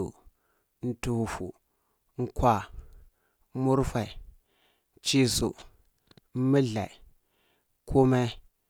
ntufu, nkwa, murfai, nchisu, multhai kumae,